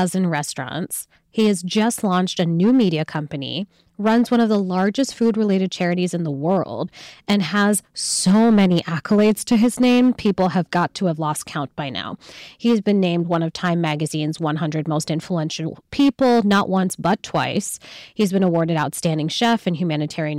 dozen restaurants. He has just launched a new media company, runs one of the largest food related charities in the world, and has so many accolades to his name, people have got to have lost count by now. He has been named one of Time Magazine's 100 most influential people, not once, but twice. He's been awarded Outstanding Chef and Humanitarian